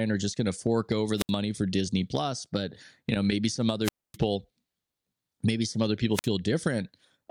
are just going to fork over money for Disney Plus, but you know, maybe some other people, maybe some other people feel different